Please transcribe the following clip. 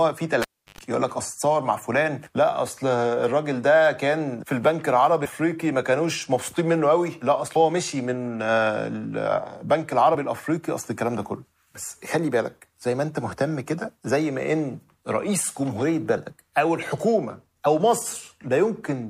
هو في تلاكيك يقول لك اصل مع فلان لا اصل الراجل ده كان في البنك العربي الافريقي ما كانوش مبسوطين منه قوي لا اصل هو مشي من آه، البنك العربي الافريقي اصل الكلام ده كله بس خلي بالك زي ما انت مهتم كده زي ما ان رئيس جمهوريه بلدك او الحكومه او مصر لا يمكن